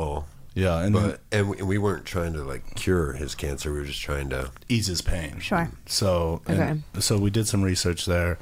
all. Yeah, and, but, then, and we weren't trying to like cure his cancer. We were just trying to ease his pain. Sure. So okay. so we did some research there,